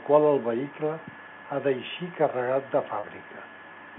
qual el vehicle ha d'eixir carregat de fàbrica.